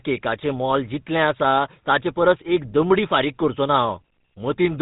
केकाचें मोल जितलें आसा ताचे परस एक दमडी फारीक करचो ना हांव. मतींत